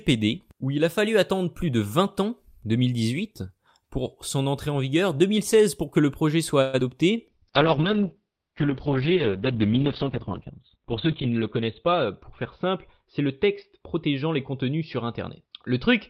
RGPD, où il a fallu attendre plus de 20 ans, 2018, pour son entrée en vigueur, 2016 pour que le projet soit adopté, alors même que le projet euh, date de 1995. Pour ceux qui ne le connaissent pas, euh, pour faire simple, c'est le texte protégeant les contenus sur Internet. Le truc,